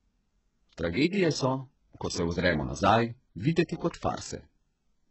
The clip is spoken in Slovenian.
Tragedije so, ko se ozremo nazaj, videti kot farse.